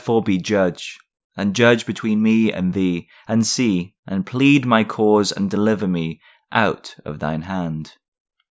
be judge, and judge between me and thee, and see, and plead my cause, and deliver me out of thine hand.